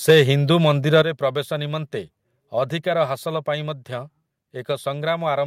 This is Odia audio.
ସେ ହିନ୍ଦୁ ମନ୍ଦିରରେ ପ୍ରବେଶ ନିମନ୍ତେ ଅଧିକାର ହାସଲପାଇଁ ମଧ୍ୟ ଏକ ସଂଗ୍ରାମ